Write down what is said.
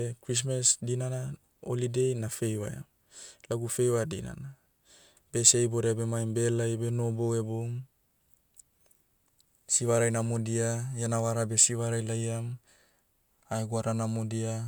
christmas dinana, holiday na feivaia. Lagu feiva dinana. Bese iboudai bemaim behelai beh nohobou heboum, sivarai namodia, iana vara beh sivarai laiam, haegoada namodia.